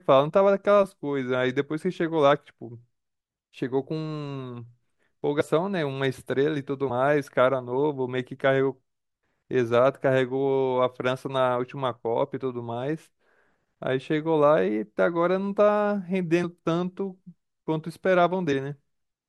fala? Não tava daquelas coisas. Aí depois que chegou lá, que, tipo, chegou com. Empolgação, né? Uma estrela e tudo mais, cara novo, meio que carregou, exato, carregou a França na última Copa e tudo mais. Aí chegou lá e até agora não tá rendendo tanto quanto esperavam dele, né?